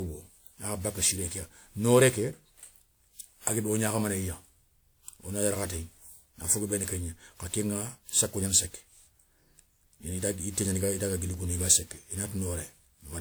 goubo akha baka siré kéya. Nooré ké a guébé wo gnakhamanéya, wona yarkhatéye, afo guébé na kégna kha kéŋa sako gnana séka, yité gnani i da ga guili gouné i ga séka inati nooré wala.